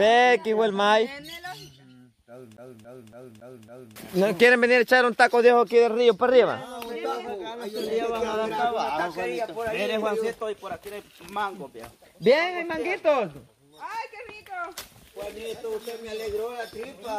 que igual May. Está durmiendo. ¿No quieren venir a echar un taco de ojo aquí del río para arriba? No, un ah, Juancito, y por aquí hay mango, viejo. Bien, hay manguitos. ¡Ay, qué rico! Juanito, usted me alegró la tripa.